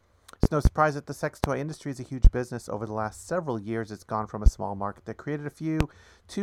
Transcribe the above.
It's no surprise that the sex toy industry is a huge business. Over the last several years, it's gone from a small market that created a few to